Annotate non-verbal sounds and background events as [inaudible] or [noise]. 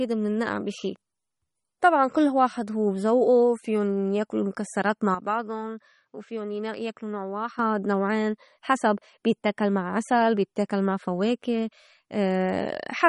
من النّقع بشي. طبعاً كل واحد هوّ وزوقه فيُن ياكلو مُكسّرات مع بعضُن، وفيُن ين- ياكلو نوع واحد نوعين حسب، بيتّاكل مع عسل، بيتّاكل مع فواكه، [hesitation]